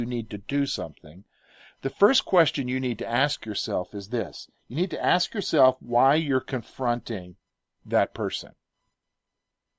you need to do something, the first question you need to ask yourself is this you need to ask yourself why you're confronting that person.